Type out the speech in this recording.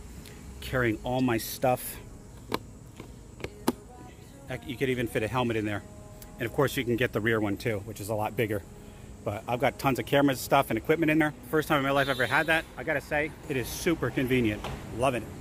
Carrying all my stuff. You could even fit a helmet in there. And of course you can get the rear one too, which is a lot bigger. But I've got tons of cameras, stuff, and equipment in there. First time in my life I've ever had that. I gotta say, it is super convenient. Loving